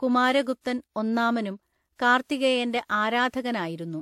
കുമാരഗുപ്തൻ ഒന്നാമനും കാർത്തികേയന്റെ ആരാധകനായിരുന്നു.